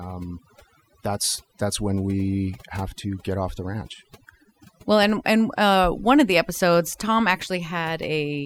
um, that's that's when we have to get off the ranch. Well, and and uh, one of the episodes, Tom actually had a.